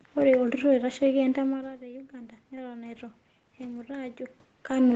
Ore olturur oitasheki ntemat te Uganda neton eitu emut ajo kano